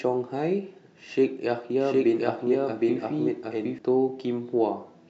Chong Hai Shaikh Yahya Bin Ahmed Afifi and Toh Kim Hwa